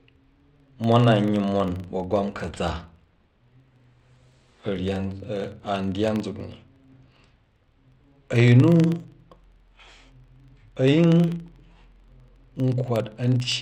mon na n yin mon bu̱ a̱gwam ka̱za u̱ryya an dyya nzukni a̱yin nu a̱ yin n kkwat a̱n tyyi